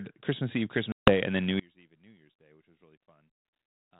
Christmas Eve, Christmas Day, and then New